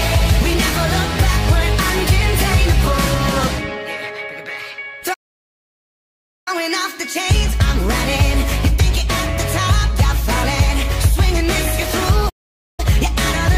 off the chains, I'm running. You think you're at the top, you're falling. Swinging this, you're out of